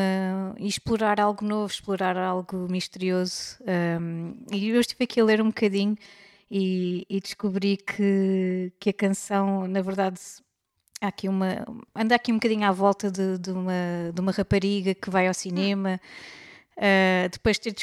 uma, e explorar algo novo, explorar algo misterioso. Um, e eu estive aqui a ler um bocadinho e, e descobri que, que a canção, na verdade, há aqui uma. anda aqui um bocadinho à volta de, de, uma, de uma rapariga que vai ao cinema. Uh, depois de ter